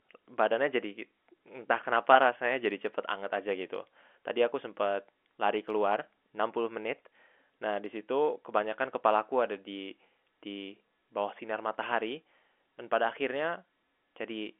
badannya jadi entah kenapa rasanya jadi cepet anget aja gitu. Tadi aku sempat lari keluar 60 menit. Nah, di situ kebanyakan kepalaku ada di di bawah sinar matahari dan pada akhirnya jadi